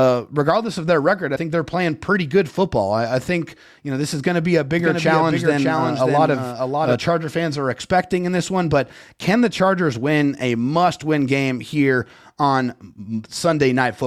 Uh, regardless of their record, I think they're playing pretty good football. I, I think you know this is going to be a bigger challenge than uh, a lot of uh, Charger fans are expecting in this one. But can the Chargers win a must-win game here on Sunday Night